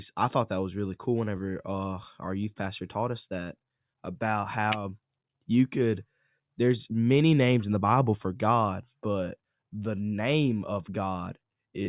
I thought that was really cool whenever uh, our youth pastor taught us that about how you could there's many names in the Bible for God, but the name of God